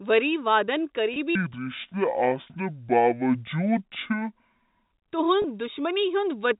ؤری وادن قریبی رِشتہٕ آسنہٕ باووٚجوٗد چھٖ تہنٛد دشمنی ہنٛد